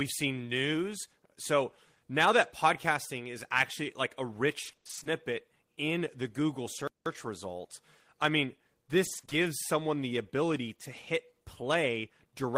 we've seen news. So now that podcasting is actually like a rich snippet in the Google search results, I mean, this gives someone the ability to hit play